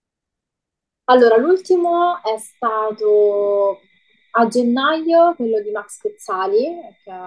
Allora, l'ultimo è stato a gennaio, quello di Max Pezzali, che